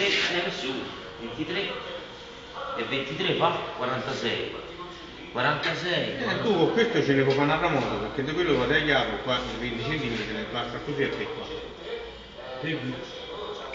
ne eh, questo è uno. 23 e 23 fa 46. 46. Eh, tu con questo ce ne puoi fare una tramonta perché di quello vado a chiaro 20 cm ne basta così a te qua.